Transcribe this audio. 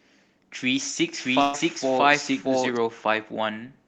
three six five four six zero five one